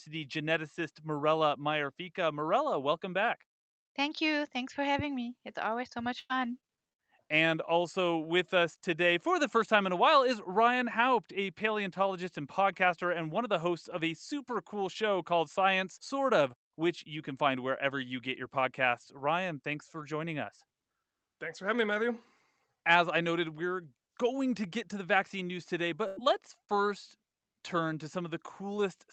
geneticist Mirella Meyer Mirella, welcome back. Thank you. Thanks for having me. It's always so much fun. And also with us today for the first time in a while is Ryan Haupt, a paleontologist and podcaster, and one of the hosts of a super cool show called Science Sort of, which you can find wherever you get your podcasts. Ryan, thanks for joining us. Thanks for having me, Matthew. As I noted, we're going to get to the vaccine news today, but let's first turn to some of the coolest